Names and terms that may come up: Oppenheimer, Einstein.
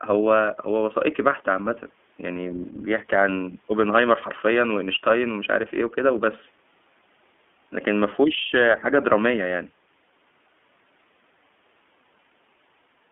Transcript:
هو هو وثائقي بحت عامة يعني بيحكي عن اوبنهايمر حرفيا واينشتاين ومش عارف ايه وكده وبس لكن ما فيهوش حاجة درامية يعني